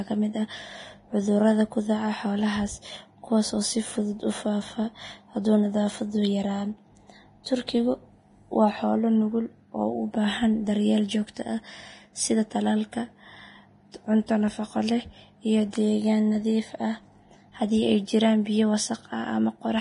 ka mid ah cudurrada ku dhaca xoolahaas kuwaas oo si fudud u faafa hadduu nadaafaddu yaraan. Turkigu waa xoolo nugul oo u baahan daryeel joogto ah sida tallaalka, cunto nafaqo leh iyo deegaan nadiif ah. Haddii ay jiraan biyo wasakh ah ama qorrax